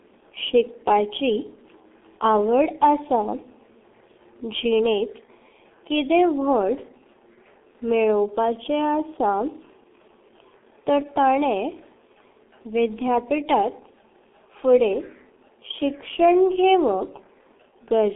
शिकपाची आवड आसा, जिनेत किदे व्हड मेलवपाचे आसा, तार ताणे विद्यापीतात फुडे शिक्षण घेवप